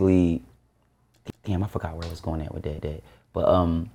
basically damn, I forgot where I was going at with that. But um,